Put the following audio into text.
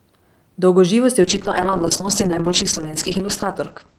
Dolgoživost je očitno ena od lastnosti najboljših slovenskih ilustratork.